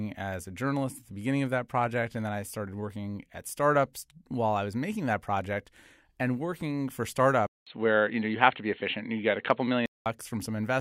as a journalist at the beginning of that project, and then I started working at startups while I was making that project. And working for startups where you know you have to be efficient, you get a couple million bucks from some